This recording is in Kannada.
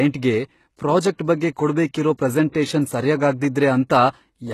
ಕ್ಲೈಂಟ್ಗೆ ಪ್ರಾಜೆಕ್ಟ್ ಬಗ್ಗೆ ಕೊಡ್ಬೇಕಿರೋ ಪ್ರೆಸೆಂಟೇಷನ್ ಸರ್ಯಾಗಾಗ್ದಿದ್ರೆ ಅಂತ